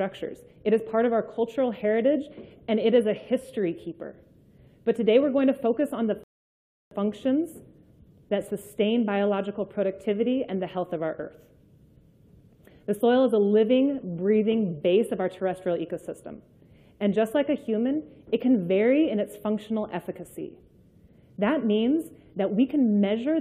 structures. It is part of our cultural heritage, and it is a history keeper. But today we're going to focus on the functions that sustain biological productivity and the health of our earth. The soil is a living, breathing base of our terrestrial ecosystem. And just like a human, it can vary in its functional efficacy. That means that we can measure